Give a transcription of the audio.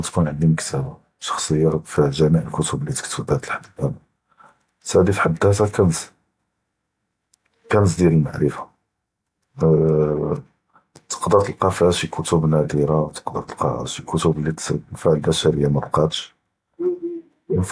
תְּכּוּן עַנְדִי מַכְּתַבָּה שַׁחְצִיָּה פִּיהָא גְ'מִיע אֶלְכְּתוּב לִי תְּכְּתְבַּאת לְחַד דַּא־אַלְאָן، חַתָּא הָאדִי בְּחַד דַאתְהָא כַּנְז، כַּנְז דִּיָאל אֶלְמַעְרִפָה، תְּקְדֶר תְּלְקָא פִּיהָא שִׁי כְּתוּב נָאדְרָה، תְּקְדֶר תְּלְקָא שִׁי כְּתוּב לִי תְּצִיב פִּיהָא קַאשָׁארִיָּה מַעְקַאתְש،